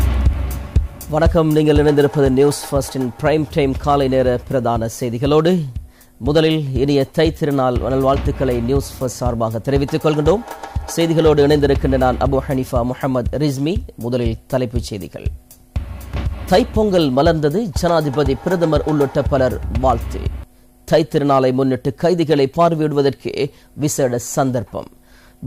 வணக்கம் நீங்கள் இணைந்திருப்பது நியூஸ் ஃபர்ஸ்டின் பிரைம் டைம் காலை நேர பிரதான செய்திகளோடு முதலில் இனிய தை திருநாள் வாழ்த்துக்களை நியூஸ் ஃபர்ஸ்ட் சார்பாக தெரிவித்துக் கொள்கின்றோம் செய்திகளோடு இணைந்திருக்கின்ற நான் அபு ஹனிஃபா முகமது ரிஸ்மி முதலில் தலைப்புச் செய்திகள் தைப்பொங்கல் மலர்ந்தது ஜனாதிபதி பிரதமர் உள்ளிட்ட பலர் வாழ்த்து தைத்திருநாளை முன்னிட்டு கைதிகளை பார்வையிடுவதற்கு விசேட சந்தர்ப்பம்